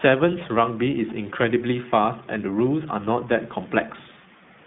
sevens Rugby is incredibly fast and the rules are not that complex